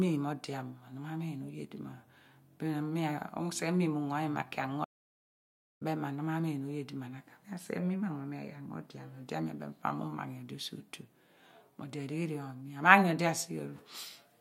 miin ode ami mo ono ma miin oye di mo no bin mi usighe miin ugno mi ma ki ango abem mo ana ma miin oye dima na bal mi asighe miin amue pho mi aghi ango ode ami ode ami abem mo pa mi umagh nyodi usi gh utu ologhi tu mo di alegheriani mi magh nyodi